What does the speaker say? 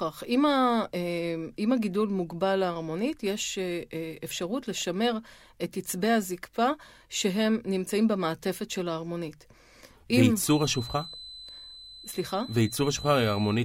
אם, ה, אה, אם הגידול מוגבל להרמונית, יש אה, אה, אפשרות לשמר את עצבי הזקפה שהם נמצאים במעטפת של ההרמונית. וייצור אם... השופחה? סליחה? וייצור השופחה, ההרמונית